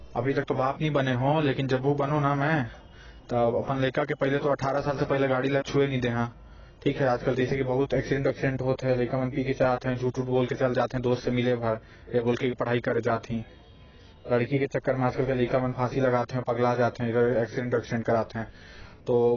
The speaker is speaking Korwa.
अभी बाप तो बने नि हो लेकिन जब बनू त अपन लाइका ल अठारह साल से पहिले गाड़ी ल छुए नि देहु। काबर की आजकल के लाइका गाड़ी चलते पी पा के